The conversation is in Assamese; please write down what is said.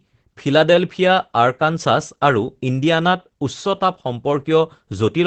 ফিলাডেলফিয়া, আৰ্কানচাছ আৰু ইণ্ডিয়ানাত উচ্চ তাপ সম্পৰ্কীয়